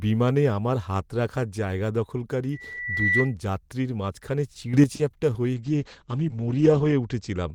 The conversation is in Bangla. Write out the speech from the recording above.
বিমানে আমার হাত রাখার জায়গা দখলকারী দু'জন যাত্রীর মাঝখানে চিঁড়েচ্যাপ্টা হয়ে গিয়ে আমি মরিয়া হয়ে উঠেছিলাম।